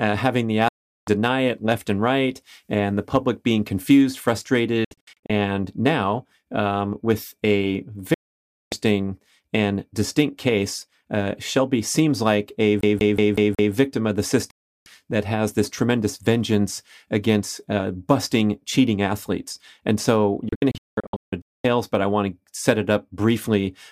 uh, having the deny it left and right, and the public being confused, frustrated. And now, um, with a very interesting and distinct case uh, Shelby seems like a victim of the system that has this tremendous vengeance against uh, busting cheating athletes. And so you're going to hear a lot of details, but I want to set it up briefly